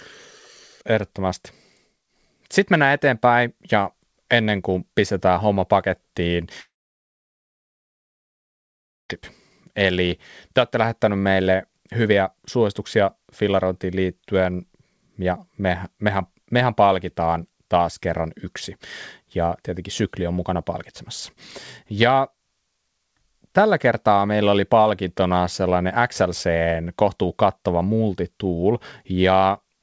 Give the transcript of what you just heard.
Ehdottomasti. Sitten mennään eteenpäin ja ennen kuin pistetään homma pakettiin, tip. Eli te olette lähettänyt meille hyviä suosituksia fillarointiin liittyen ja me, mehän, mehän palkitaan taas kerran yksi. Ja tietenkin sykli on mukana palkitsemassa. Ja Tällä kertaa meillä oli palkintona sellainen XLCn kohtuu kattava multitool ja